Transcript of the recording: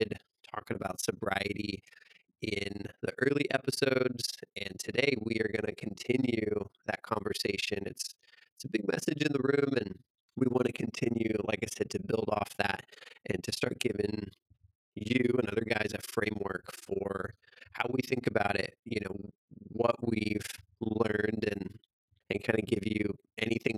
talking about sobriety in the early episodes and today we are going to continue that conversation it's it's a big message in the room and we want to continue like i said to build off that and to start giving you and other guys a framework for how we think about it, you know, what we've learned and and kind of give you anything